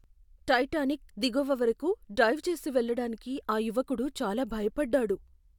Titanic దిగువ వరకు dive చేసి వెళ్ళడానికి ఆ యువకుడు చాలా భయపడ్డాడు.